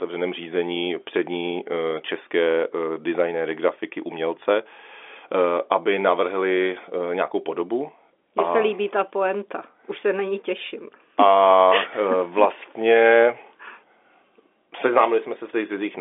otevřeném řízení přední e, české e, designéry, grafiky, umělce. E, Eh, aby navrhli eh, nějakou podobu. Mně se líbí ta poenta, už se na ní těším. A eh, vlastně seznámili jsme se s jejich